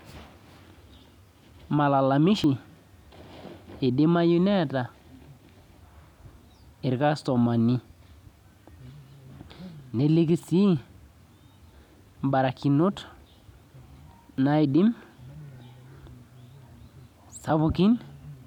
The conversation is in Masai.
malalamishi idimai neeta irkastomani niliki sii mbarikinot naidim sapukin